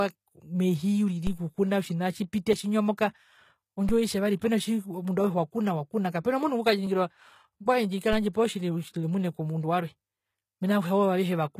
mehi uriri okukuna otjina atjipiti atjinyomoka. Ondjiwo oitjavari peno tji omundu auhe wakuna wakuna kapena mundu ngukaningira mbwae arikana ndjipao tjilemune komundu warwe mena rokutja owo avehe